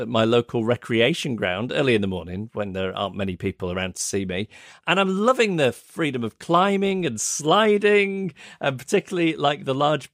at my local recreation ground early in the morning when there aren't many people around to see me. And I'm loving the freedom of climbing and sliding, and particularly like the large